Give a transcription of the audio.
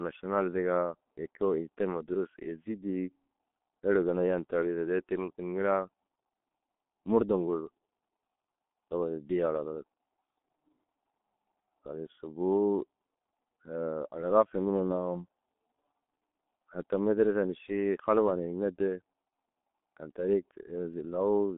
našinal indigaa eke wu eke huma durusu êzi dîi êre ginna yan tarii rodiye te mûnkin ŋila murdom gor abba nuruu dii haranirig. Halas subuu araga finiruu na hataa mederesa ši haluwa na hinnede tan teerei lau